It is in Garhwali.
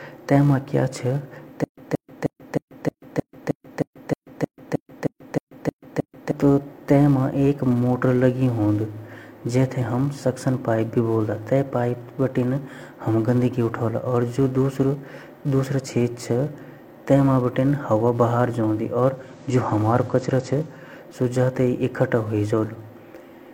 योक बिजली स्विच बे ऑन कारला, जेते हम सम्झोंड लगया वेते क्या ब्वन की पेहली ये तार ते बिजली पर लगोण्ड अर बिजली पर लागेके ये स्विच ऑन कन अर ऑन करि ते येते कन के अगिन-पीछिन कन अर वे जु अगिनो वैक्यूम लग्यु रन वेते सम्झोंड की यख बटिन गन्ध खिचयन ये मा अर जब येमा गन्ध ए जालु तब ये खवेलि ते स्विच बंद करी ये गन्ध भेर फरेते